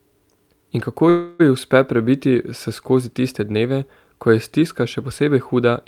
In kako ji uspe prebiti se skozi tiste dneve, ko je stiska še posebej huda